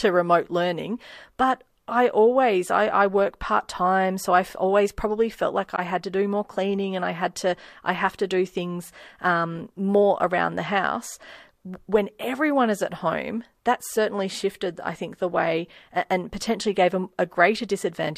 to remote learning. But I always I, I work part time, so I've always probably felt like I had to do more cleaning and I had to I have to do things um, more around the house when everyone is at home, that certainly shifted, I think, the way and potentially gave a, a greater disadvantage